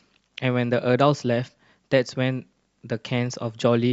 and when the adults left that's when the cans of Jolly